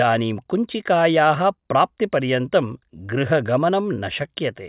इदानीं कु़ञ्चिकायाः प्राप्तिपर्यन्तं गृहगमनं न शक्यते